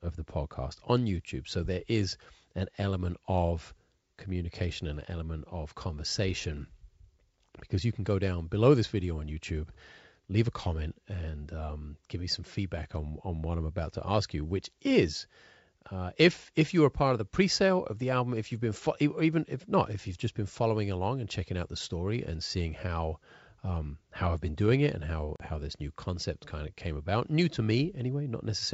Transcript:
of the podcast on YouTube. So there is an element of communication and an element of conversation because you can go down below this video on YouTube, leave a comment, and um, give me some feedback on, on what I'm about to ask you, which is uh, if if you are part of the pre-sale of the album, if you've been fo- even if not, if you've just been following along and checking out the story and seeing how um, how I've been doing it and how how this new concept kind of came about, new to me anyway, not necessarily